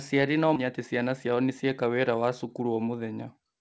Aciari no atĩ ciana ciao nĩ cieka wĩra wa cukuru o mũthenya